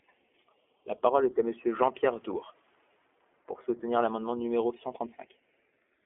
La parole est à Monsieur Jean-Pierre Door, pour soutenir l’amendement numéro cent trente-cinq.